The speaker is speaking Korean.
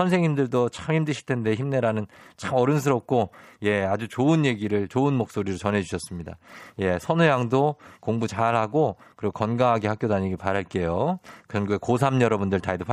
선생님들도 참 힘드실 텐데 힘내라는 참 어른스럽고 예, 아주 좋은 얘기를 좋은 목소리로 전해 주셨습니다. 예, 선우 양도 공부 잘하고 그리고 건강하게 학교 다니길 바랄게요. 결국에 그 고3 여러분들 다이도